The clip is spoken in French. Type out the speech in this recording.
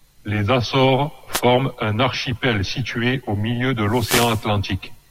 Les Açores forment un archipel situé au milieu de l'océan Atlantique.